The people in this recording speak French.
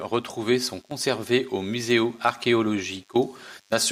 retrouvées sont conservées au Museo Archeologico